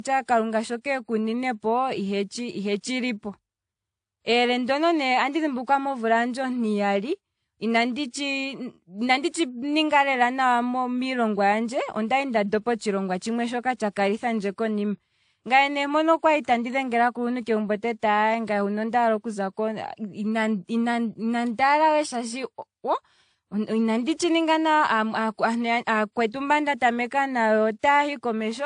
alushe kalunga shoka eku nine ihe tshilipo, eyele ndoka andi dhimbulukwa momvula handje ontiyali inandi tshi, iandi tshi ninga lela nawa miilongwa yandje, ondali nda ndopa otshilongwa tshandje tshimwe shoka tsha kalithandje konima, ngaye nee mpono okwali te dhengele aakuluntu kegumbo teti aye, ngaye huno ondaala okuzako ina ndaala we shaashi oh, aakwetu mba nda tameka nayo otaahi komesho